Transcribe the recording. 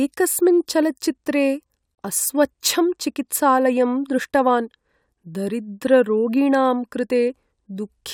एकस्मिन् चलच्चित्रे अस्वच्छं चिकित्सालयं दृष्टवान्, दरिद्ररोगिणां कृते